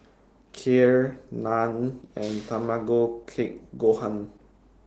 Kheer Naan and Tamago Kake Gohan